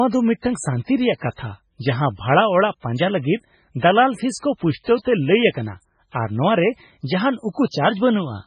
ᱫᱚ ᱢᱤᱫᱴᱟᱝ ᱥᱟᱹᱱᱛᱤ ᱨᱮᱭᱟᱜ ᱠᱟᱛᱷᱟ ᱡᱟᱦᱟᱸ ᱵᱷᱟᱲᱟ ᱚᱲᱟᱜ ᱯᱟᱸᱡᱟ ᱞᱟᱹᱜᱤᱫ ᱫᱟᱞᱟᱞ ᱯᱷᱤᱥ ᱠᱚ ᱯᱩᱥᱴᱟᱹᱣ ᱛᱮ ᱞᱟᱹᱭ ᱟᱠᱟᱱᱟ ᱟᱨ ᱱᱚᱣᱟᱨᱮ ᱡᱟᱦᱟᱱ ᱩᱠᱩ ᱪᱟᱨᱡ ᱵᱟᱹᱱᱩᱜᱼᱟ ᱾